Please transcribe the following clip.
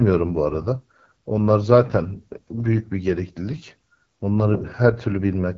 saymıyorum bu arada. Onlar zaten büyük bir gereklilik. Onları her türlü bilmek